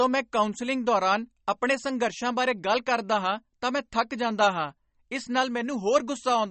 ਮੈਂ ਕਾਊਂਸਲਿੰਗ ਦੌਰਾਨ ਆਪਣੇ ਸੰਘਰਸ਼ਾਂ ਬਾਰੇ ਗੱਲ ਕਰਦਾ ਹਾਂ ਤਾਂ ਮੈਂ ਥੱਕ ਜਾਂਦਾ ਹਾਂ। ਇਸ ਨਾਲ ਮੈਨੂੰ ਹੋਰ ਗੁੱਸਾ ਆਉਂਦਾ